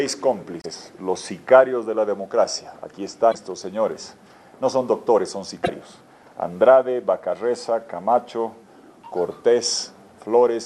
cómplices, los sicarios de la democracia. Aquí están estos señores. No son doctores, son sicarios. Andrade, Bacarreza, Camacho, Cortés, Flores